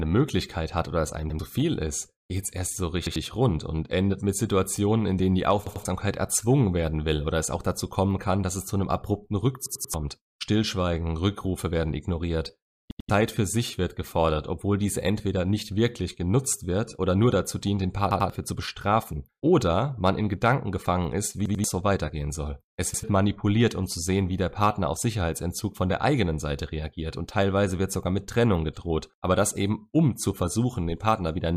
Möglichkeit hat oder es einem zu viel ist, geht's erst so richtig rund und endet mit Situationen, in denen die Aufmerksamkeit erzwungen werden will oder es auch dazu kommen kann, dass es zu einem abrupten Rückzug kommt. Stillschweigen, Rückrufe werden ignoriert, die Zeit für sich wird gefordert, obwohl diese entweder nicht wirklich genutzt wird oder nur dazu dient, den Partner dafür zu bestrafen, oder man in Gedanken gefangen ist, wie das so weitergehen soll. Es wird manipuliert, um zu sehen, wie der Partner auf Sicherheitsentzug von der eigenen Seite reagiert und teilweise wird sogar mit Trennung gedroht, aber das eben um zu versuchen, den Partner wieder